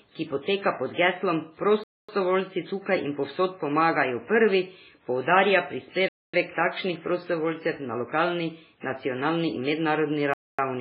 ki poteka pod geslom Prostovoljci tukaj in povsod pomagajo prvi, poudarja prispevek takšnih prostovoljcev na lokalni, nacionalni in mednarodni ravni,